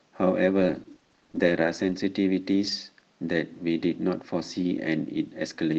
however there are sensitivities that we did not foresee and IT escalated